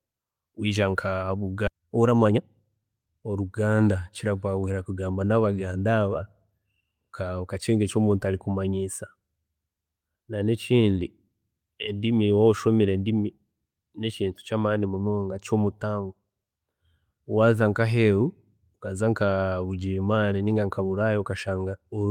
kwija nka buganda, waaba oramanya oruganda kirakwanguhira kugamba nabaganda aba okacenga eki omuntu arikumanyisa, na nekindi waaba oshomire endimi, nekintu kyamaani munonga kyomutaano, waaza nka aheeru okaza nka bugirimaani nanga nka buraaya okashanga orurimi